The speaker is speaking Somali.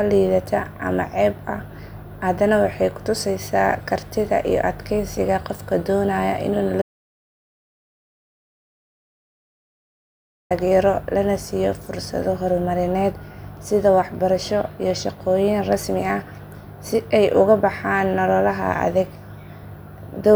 liidata ama ceeb ah haddana waxay ku tusaysaa kartida iyo adkeysiga qofka doonaya inuu taageero lana siiyo fursado horumarineed sida waxbarasho iyo shaqooyin rasmi ah si ay uga baxaan nololaha adag.